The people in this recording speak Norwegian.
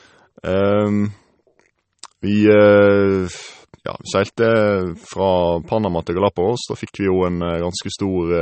Vi, ja, seilte fra Panama til Galapagos, da fikk vi jo en ganske stor